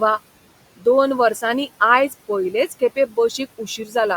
वा, दोन वर्सांनी आयज पयलेच खेपे बशीक उशीर जाला.